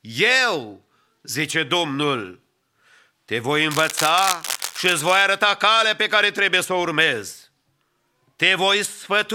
Eu, zice Domnul, te voi învăța și îți voi arăta calea pe care trebuie să o urmezi. Te voi